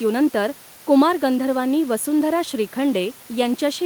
मृत्यूनंतर कुमार गंधर्वांनी वसुंधरा श्रीखंडे यांच्याशी